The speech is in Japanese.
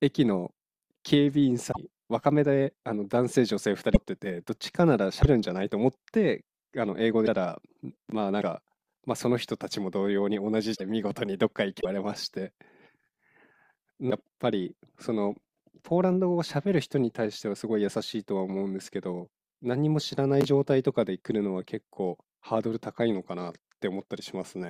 駅の警備員さに、若めで、あの、男性女性2人ってて、どっちかなら喋るんじゃないと思って、あの、英語でたら、まあなか、まあその人たちも同様に同じで見事にどっか行けわれまして、なっぱり、その、ポーランド語を喋る人に対してはすごい優しいとは思うんですけど、何も知らない状態とかで来るのは結構ハードル高いのかなって思ったりしますね。